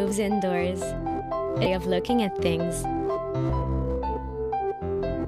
indoors. of looking at things.